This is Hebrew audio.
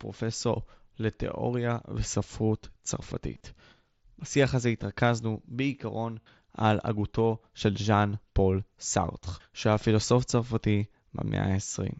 פרופסור לתיאוריה וספרות צרפתית. בשיח הזה התרכזנו בעיקרון על הגותו של ז'אן פול סארטח, שהיה פילוסוף צרפתי במאה ה-20.